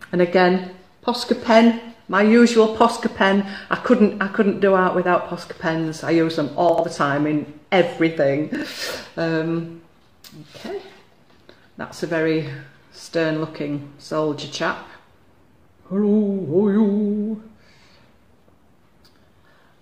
and again, Posca pen, my usual Posca pen. I couldn't, I couldn't do out without Posca pens. I use them all the time in everything. Um, okay, that's a very stern-looking soldier chap. Hello, how are you?